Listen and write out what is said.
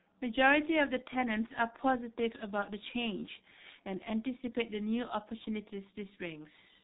majority of the tenants are positive about the change and anticipate the new opportunities this brings